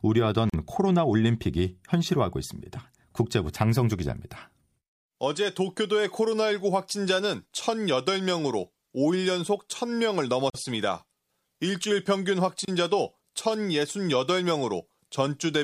우려하던 코로나 올림픽이 현실화하고 있습니다. 국제부 장성주 기자입니다. 어제 도쿄도의 코로나19 확진자는 1008명으로 5일 연속 1000명을 넘었습니다. 일주일 평균 확진자도 1068명으로 전주